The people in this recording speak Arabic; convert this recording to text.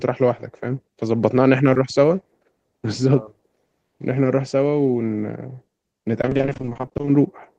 تتراح لوحدك فاهم فظبطناه ان احنا نروح سوا بالظبط اه ان احنا نروح سوا ون... نتقابل يعني في المحطة ونروح